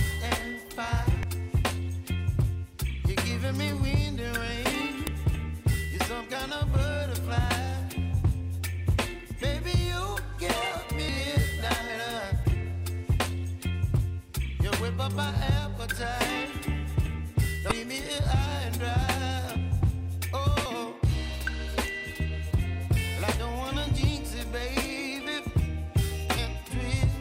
and fire. You're giving me wind and rain. You're some kind of butterfly. Baby, you give me midnight. You whip up my appetite me out.